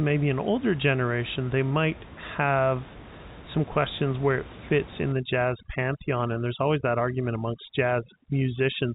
maybe an older generation, they might have some questions where it fits in the jazz pantheon. And there's always that argument amongst jazz musicians